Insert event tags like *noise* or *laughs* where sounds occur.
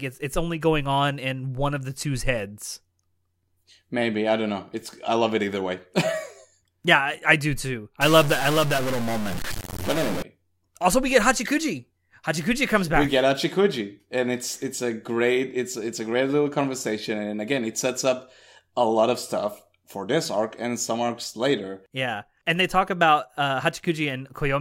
it's it's only going on in one of the two's heads. Maybe I don't know. It's I love it either way. *laughs* yeah, I, I, do too. I love that. I love that little moment. But anyway, also we get Hachikuji. Hachikuji comes back. We get Hachikuji, and it's it's a great it's it's a great little conversation, and again it sets up a lot of stuff for this arc and some arcs later. Yeah, and they talk about uh, Hachikuji and Koyomi